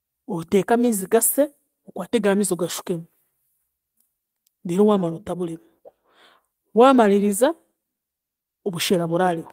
oteeke amiizi gase, okwate ga miizi ogashukemu reero waamara otaburemu. Waamariiriza, obushera buraareho,